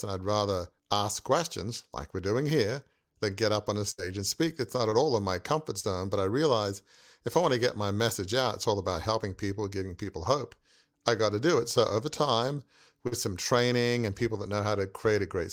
I'd rather ask questions like we're doing here than get up on a stage and speak. It's not at all in my comfort zone, but I realize if I want to get my message out, it's all about helping people, giving people hope I got to do it. So over time, with some training and people that know how to create a great